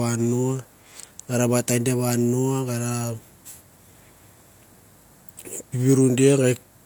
ra vatai gi i vanu a viru dia gei